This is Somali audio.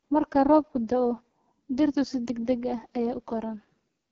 Marka roobku da'o, dhirtu si degdeg ah ayay u koraan.